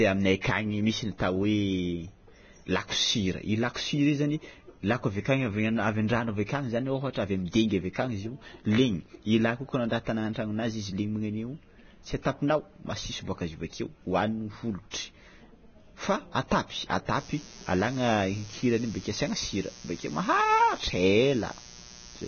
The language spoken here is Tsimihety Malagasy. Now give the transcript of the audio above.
Aminay ankagny misy le atao hoe lako sira, io lako sira io zany lako avy akagny avy an- avy an-drano avy akagny zany ôhatra avy am'dengy avy akagny izy io legny, i lako io kôa nandraha atanà an-tragnonà izy legny magnan'io tsy atapinao, masiso bôka izy io avy akeo hohanin'ny holitry fa atapy atapy alagna i kirany i bakeo asiana sira bakeo maharitry ela,